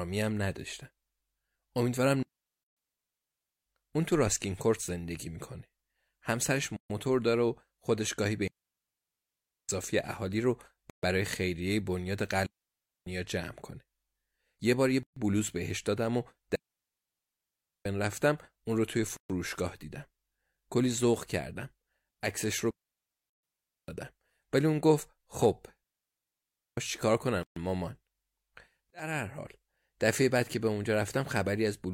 هم نداشتم امیدوارم اون تو راسکین کورت زندگی میکنه همسرش موتور داره و خودش گاهی به اضافی اهالی رو برای خیریه بنیاد قلب بریتانیا جمع کنه یه بار یه بلوز بهش دادم و رفتم اون رو توی فروشگاه دیدم کلی ذوق کردم عکسش رو فرستادم ولی اون گفت خب باش چیکار کنن مامان در هر حال دفعه بعد که به اونجا رفتم خبری از